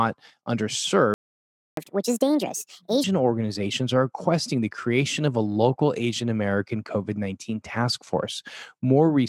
underserved, which is dangerous. Asian organizations are requesting the creation of a local Asian American COVID 19 task force, more